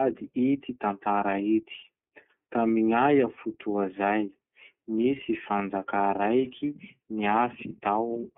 ity tantara ity: Tamy gnaia fotoa zay, nisy fanjaka raiky niafy tao